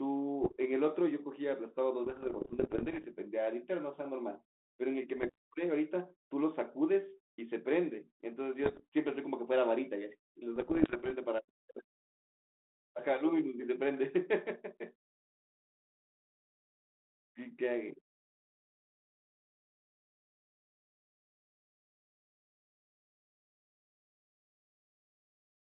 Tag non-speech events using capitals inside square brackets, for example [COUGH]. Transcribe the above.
tú, en el otro yo cogía, aplastaba dos veces el botón de prender y se prendía al interno, o sea, normal. Pero en el que me compré ahorita, tú lo sacudes y se prende. Entonces yo siempre estoy como que fuera varita y así. Lo sacudes y se prende para bajar luz y se prende. [LAUGHS] que- que-